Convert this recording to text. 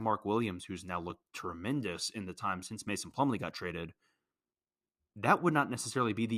Mark Williams, who's now looked tremendous in the time since Mason Plumlee got traded. That would not necessarily be the